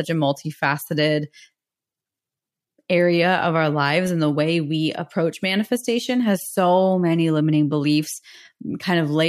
such a multifaceted area of our lives and the way we approach manifestation has so many limiting beliefs kind of